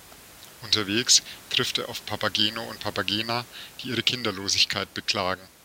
Unterwegs trifft er auf Papageno und Papagena, die ihre Kinderlosigkeit beklagen.